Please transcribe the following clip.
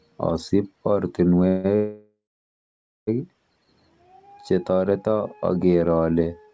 asib ortinwek chetoreto aker ale